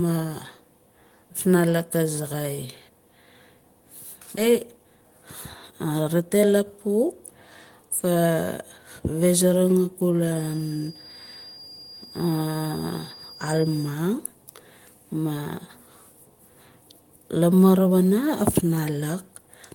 mah afnalak azaxai arete lapuk ka vazaring akulang almang ma lamu wana afnalak